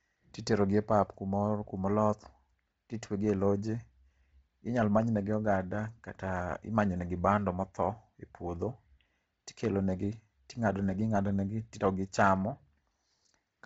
titero gi e pap kumoro kuma oloth titwegi e loje. Inyalo many negi ogada kata imanyonegi bando motho e puodho to ikelo negi. Ting'ado negi ing'ado negi gichamo. Ka